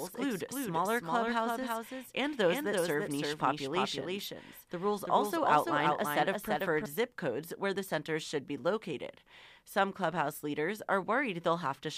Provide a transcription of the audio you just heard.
rules exclude smaller clubhouses and those that serve niche populations. The rules also outline a set of preferred zip codes where the centers should be located. Some clubhouse leaders are worried they'll have to